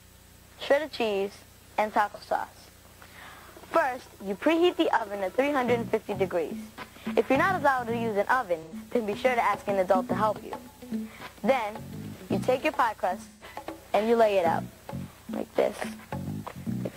shredded cheese, and taco sauce. First, you preheat the oven at 350 degrees. If you're not allowed to use an oven, then be sure to ask an adult to help you. Then, you take your pie crust and you lay it out, like this, like a